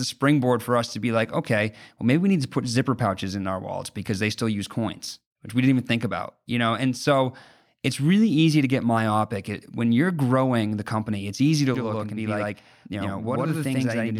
the springboard for us to be like, okay, well maybe we need to put zipper pouches in our wallets because they still use coins, which we didn't even think about, you know. And so it's really easy to get myopic. It, when you're growing the company, it's easy to look and be like, you know, what are the things I need to